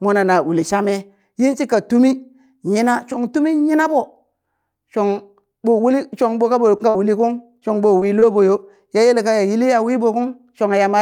mona na uli shame yinshika tumi yina shong timun yinan ɓo shon ɓo shong ɓo ka ɓonka uli kung shong ɓo wi loɓo yo yayelka ya yili ya wiɓo kung shong yama